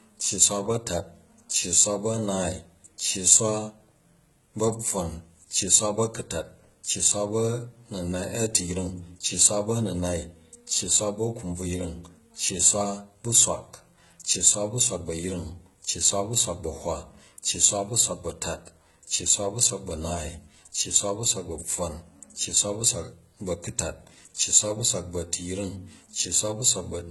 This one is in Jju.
cyi swa bu a̱tat, cyi swa bu a̱naai, cyi swa bu a̱pfwon, cyi swa bu a̱ku̱tat, cyi swa bu anai-a̱tiyring, cyi swa bu a̱ninai, cyi swa bu a̱kumbruvying, cyi swa bu swak, cyi swa bu swak bu a̱hwa, cyi swa bu swak bu a̱tat, cyi swa bu swak bu a̱naai, cyi swa bu swak bu a̱pfwon, cyi swa bu swak bu a̱ku̱tat, cyi swa bu swak bu a̱tiyring, cyi swa bu swak bu